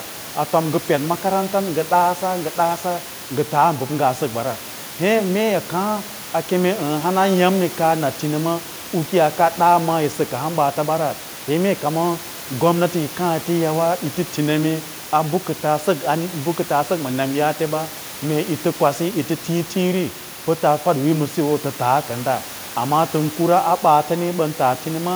a tom ngə peɗ makaranta ngə ɗa sa ngə ɗa sa ngə taa bə kə ngaa sək bara ye mee kaã a keme ə̌ə̌ hana ya’mni kaa na tinima u ki yaa kaɗ da maa yi səkaa ham ɓaata ɓara ye mee kama gomnati kiyi kaã yitə yawa yi tə ti neme a ɓə kə taa sək i kə taa sək ma nemyaate ɓa, mee yi tə kwasiyitə tiĩ tiĩri pətaa fadwīiyo ma diyo tə taa kənda amma tən kura a ɓaafaní bən taa tinima